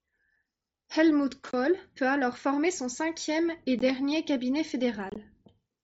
Helmut Kohl peut alors former son cinquième et dernier cabinet fédéral.